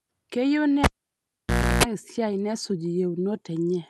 Keyieu esiai nesuj yueunot enye